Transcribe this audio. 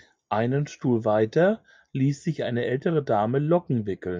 Einen Stuhl weiter ließ sich eine ältere Dame Locken wickeln.